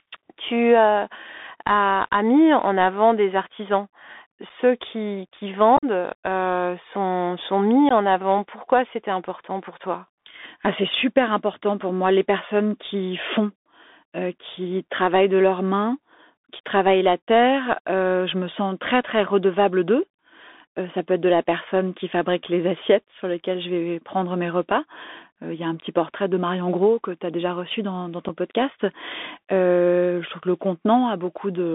tu as, mis en avant des artisans ceux qui, vendent sont, mis en avant. Pourquoi c'était important pour toi ah, C'est super important pour moi, les personnes qui font, qui travaillent de leurs mains, qui travaillent la terre, euh, je me sens très très redevable d'eux euh, ça peut être de la personne qui fabrique les assiettes sur lesquelles je vais prendre mes repas. Euh, il y a un petit portrait de Marion Gros que tu as déjà reçu dans, ton podcast. je trouve que le contenant a beaucoup de